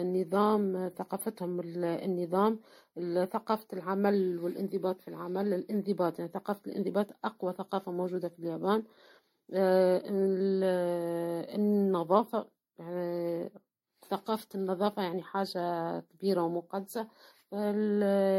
النظام ، ثقافتهم النظام ثقافة العمل والانضباط في العمل ، الانضباط ثقافة الانضباط أقوى ثقافة موجودة في اليابان ، النظافة ، ثقافة النظافة حاجة كبيرة ومقدسة